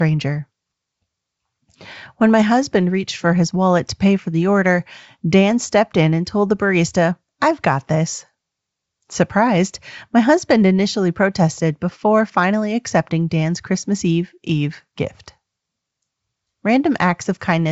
stranger. When my husband reached for his wallet to pay for the order, Dan stepped in and told the barista, I've got this surprised, my husband initially protested before finally accepting Dan's Christmas Eve Eve gift. Random acts of kindness